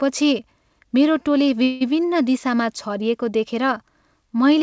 मेरो टोली विभिन्न दिशामा छरिएको देखेर मैले